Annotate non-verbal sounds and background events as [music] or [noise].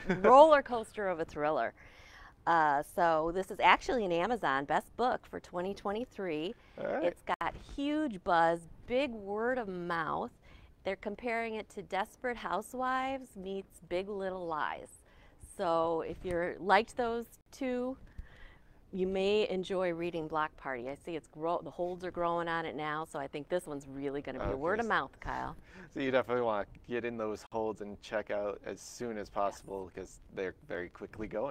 [laughs] roller coaster of a thriller. Uh, so this is actually an Amazon best book for 2023. Right. It's got huge buzz, big word of mouth. They're comparing it to Desperate Housewives meets Big Little Lies. So if you liked those two you may enjoy reading Block Party. I see it's grow the holds are growing on it now, so I think this one's really going to be a word of mouth, Kyle. So you definitely want to get in those holds and check out as soon as possible because they're very quickly going